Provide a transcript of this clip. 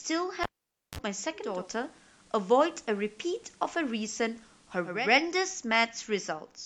still have my second daughter avoid a repeat of her recent horrendous maths results